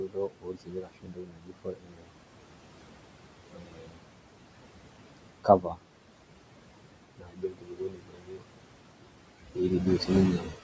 e cover pee eirudece siininye